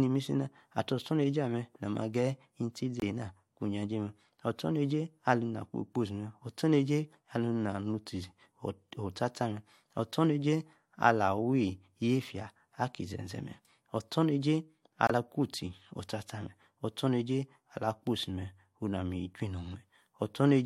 ki-nim-si nah, attor ostornejie, ammee nam, mme ageyi n-tie, zenna, kwaa ijajay mme, ostronejie ali-ma-kwa okposi okposi mme ostronejie, ali-nam, nitie, otatah mme, ostronejie, ala-wi, yietia abi, izeezei mme, ostronejie, alah, apuu-utie, otatah mme ostronejie ala-kposi, oh nam-mi, ichui non mme ostronejie